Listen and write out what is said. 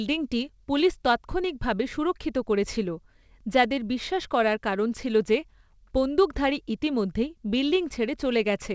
বিল্ডিংটি পুলিস তাৎক্ষণিকভাবে সুরক্ষিত করেছিল, যাদের 'বিশ্বাস করার কারণ' ছিল যে বন্দুকধারী ইতিমধ্যেই বিল্ডিং ছেড়ে চলে গেছে।